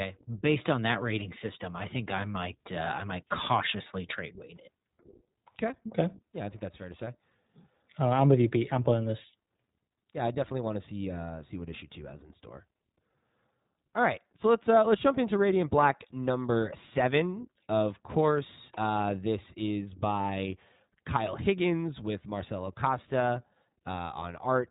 based on that rating system, I think I might uh, I might cautiously trade wait it. Okay. Okay. Yeah, I think that's fair to say. Uh, I'm with you, Pete. I'm pulling this. Yeah, I definitely want to see uh, see what issue two has in store. All right, so let's uh, let's jump into Radiant Black number seven. Of course, uh, this is by Kyle Higgins with Marcelo Costa uh, on art